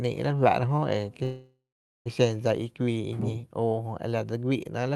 ‘ny’ ráá’ re fá’ra jö ki xen dsa i kuii i ñi oo jö e la dse li güii’ náá’ e la